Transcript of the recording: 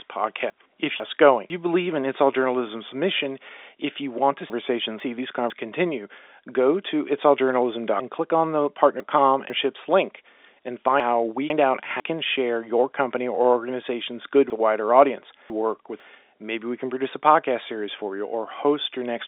podcast going. If you believe in It's All Journalism's mission, if you want to see these conversations continue, go to itsalljournalism.com and click on the partnerships link and find out how we can share your company or organization's good work with a wider audience. Maybe we can produce a podcast series for you or host your next